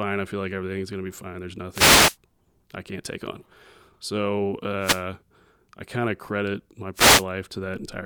fine. I feel like everything's gonna be fine. There's nothing that I can't take on. So uh, I kind of credit my prayer life to that entire